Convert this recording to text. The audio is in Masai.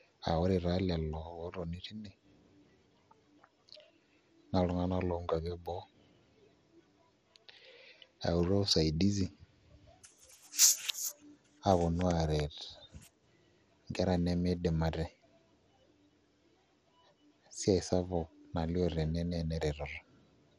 aa ore taa lelo ootoni tine naa iltunganak loonkuapi enoo eyautua eretoto aponu aaret nkera nemiidim ate, esiai sapuk nalioo tene naa ene reteto.